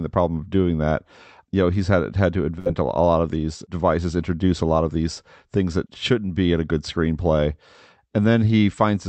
the problem of doing that, you know he's had had to invent a, a lot of these devices, introduce a lot of these things that shouldn't be in a good screenplay, and then he finds